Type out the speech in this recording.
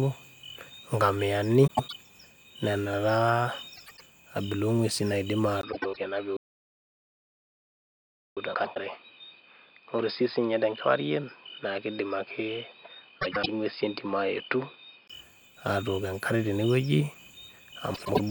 inkamiyani nenan taa abila ong'uesin naidim atookie ena peut enkare nore sii sininye tenkewarie naa kidim ake naaji ing'uesi entim ayetu atook enkare tenewueji amu kebolo